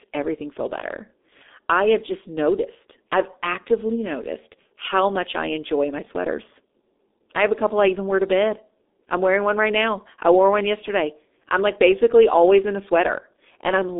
everything feel better. I have just noticed, I've actively noticed how much I enjoy my sweaters. I have a couple I even wear to bed. I'm wearing one right now. I wore one yesterday. I'm like basically always in a sweater and I'm